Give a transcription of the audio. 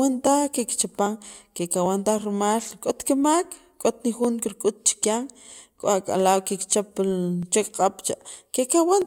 kawantaaj ki kichapan ke' kawantaaj rimal k'ot kimaak' k'ot ni jun kirk'u't' chikyan k'o ak'alaab' ki kichap li che kiq'ab' cha ke' kawantaaj